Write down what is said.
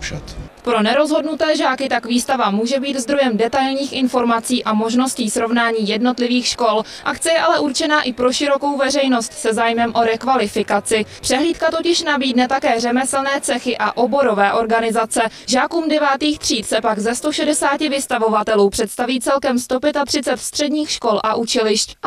Pro nerozhodnuté žáky tak výstava může být zdrojem detailních informací a možností srovnání jednotlivých škol. Akce je ale určená i pro širokou veřejnost se zájmem o rekvalifikaci. Přehlídka totiž nabídne také řemeslné cechy a oborové organizace. Žákům devátých tříd se pak ze 160 vystavovatelů představí celkem 135 500 středních škol a učilišť. A